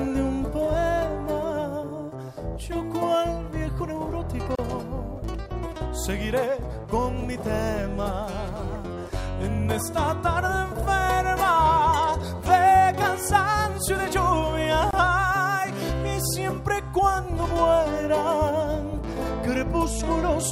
de un poema. Yo cual viejo neurótico seguiré con mi tema. En esta tarde enferma de cansancio y de lluvia y siempre cuando mueran crepúsculos